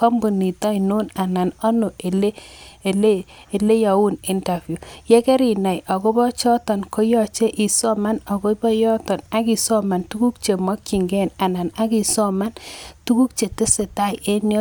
kampunit ainon anan ano eleyoun interview yekerinai akopo choto koyoche isoman akopo yoto akisoman tukuk chemokyingee anan akisoman tukuk cheteseitai en